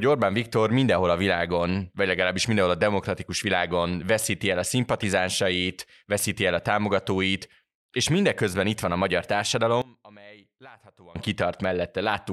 Orbán Viktor mindenhol a világon, vagy legalábbis mindenhol a demokratikus világon veszíti el a szimpatizánsait, veszíti el a támogatóit, és mindeközben itt van a magyar társadalom, amely láthatóan kitart mellette. Láttuk